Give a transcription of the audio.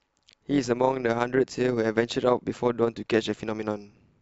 he is among the hundreds here who have ventured out before dawn to catch the phenomenon